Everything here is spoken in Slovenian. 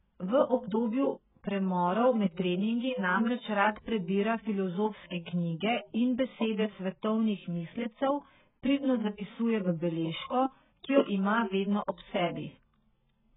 V obdobju premorov med treningi namreč rad prebira filozofske knjige in besede svetovnih mislecev pridno zapisuje v beležko, ki jo ima vedno ob sebi.